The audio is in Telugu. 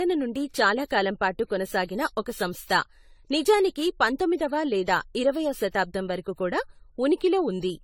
నుండి చాలా కాలం పాటు కొనసాగిన ఒక సంస్థ, నిజానికి పందొమ్మిదవ లేదా ఇరవయ్యవ శతాబ్దం వరకు కూడా ఉనికిలో ఉంది.